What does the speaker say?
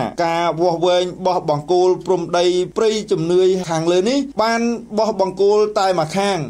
ការវាស់វែងបោះបង្គោលព្រំដីព្រៃជំនឿយខាងលើនេះ បានបោះបង្គង្គោលតែមួយខាង